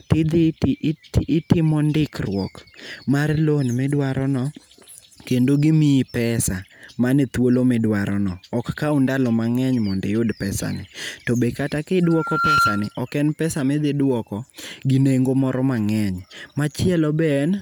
tidhi ti itimo ndikruok mar loan midwarono kendo gimiyi pesa manithuolo midwarono ok kaw thuolo mang'eny mondiyud pesani. To be kata kiduoko pesani ok en pesa midhiduoko gi nengo moro mang'eny. Machielo be en